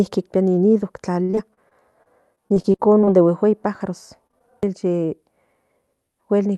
nnqui tlalia ni nido ninqui con de gueguey pájaros cuel